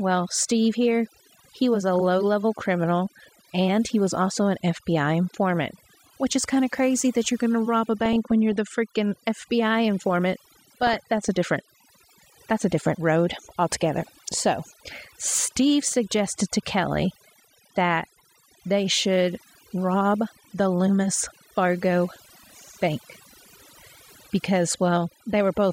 well, Steve here, he was a low level criminal and he was also an FBI informant which is kind of crazy that you're going to rob a bank when you're the freaking FBI informant, but that's a different that's a different road altogether. So, Steve suggested to Kelly that they should rob the Loomis Fargo bank because well, they were both